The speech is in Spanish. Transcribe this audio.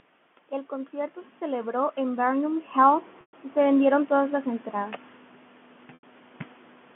El concierto se celebró en Barnum Hall y se vendieron todas las entradas.